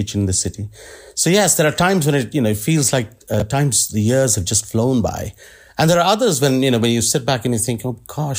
Kitchen in the city. So yes, there are times when it, you know, it feels like uh, times the years have just flown by. And there are others when, you know, when you sit back and you think, oh gosh,